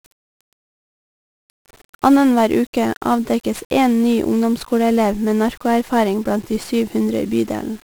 Annenhver uke avdekkes én ny ungdomsskoleelev med narko-erfaring blant de 700 i bydelen.